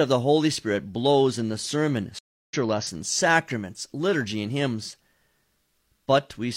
of the Holy Spirit blows in the sermon, scripture lessons, sacraments, liturgy, and hymns. But we